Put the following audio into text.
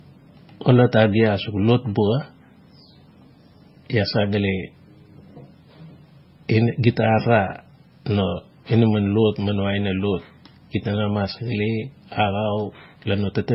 xolot abia asuk lot buxa. Iaa sangali ina gita arara no inaman lot mana no aina lot gita na mas xaleaxan ian no tatan